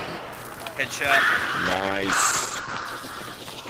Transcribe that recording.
Headshot. Nice.